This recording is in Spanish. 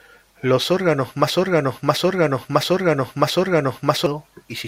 Los órganos más hígado y